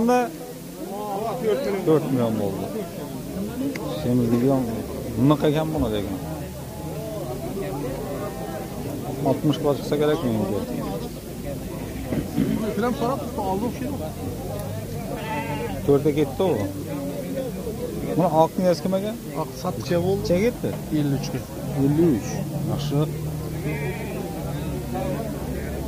şunda? 4 milyon oldu. Şeyimiz gidiyor mu? bunaqa kam bo'ladi ekan oltmishga chiqsa kerak menimcha bilan so'rab oldi o'xshaydi to'rtta ketdi u buni oqni egasi kim aka oq sattiqcha bo'ldi nechaga ketdi ellik uchga ellik uch yaxshi ellik